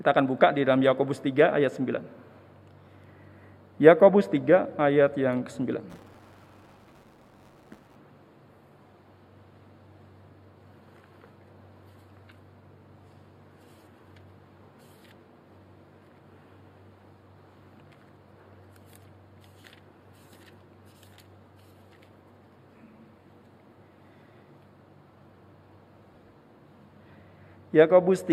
kita akan buka di dalam Yakobus 3 ayat 9. Yakobus 3 ayat yang ke-9. Yakobus